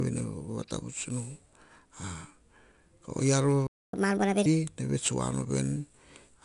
vei nene vatavuts nu. Oyia rova kora, a ma ar buar veri nene vets nu.